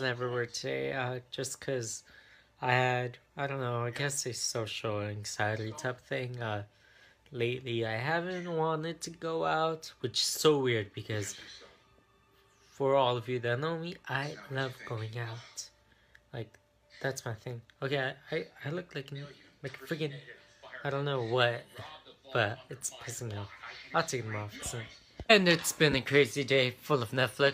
everywhere today, uh, just because I had, I don't know, I guess a social anxiety type thing. Uh, lately, I haven't wanted to go out, which is so weird because for all of you that know me, I love going out. Like, that's my thing. Okay, I, I look like, like freaking, I don't know what, but it's pissing me off. I'll take them off. So. And it's been a crazy day full of Netflix,